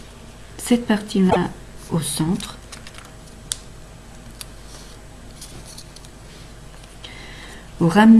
cette partie-là au centre. Vous ramenez